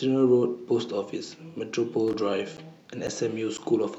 Kitchener Road Post Office Metropole Drive and S M U School of